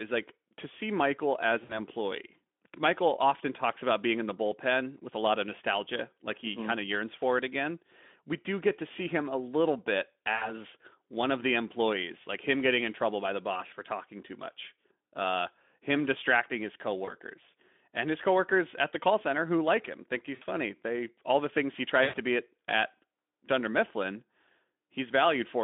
is like to see Michael as employee. Michael often talks about being in the bullpen with a lot of nostalgia, like he mm-hmm. kind of yearns for it again. We do get to see him a little bit as one of the employees, like him getting in trouble by the boss for talking too much, uh, him distracting his coworkers, and his coworkers at the call center who like him, think he's funny. They all the things he tries to be at, at Dunder Mifflin, he's valued for